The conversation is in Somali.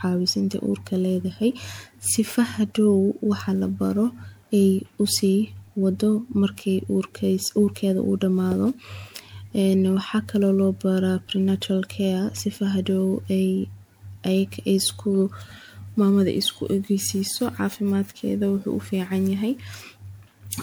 cawisoh inta urka ladahay, sifa hadow wax labaro ay usiwado marki urkada udamdoh, waxkle lobara barod care sifo hadow ayaka aya isku, mamada iska cafimadkada wuxu uficanyahay,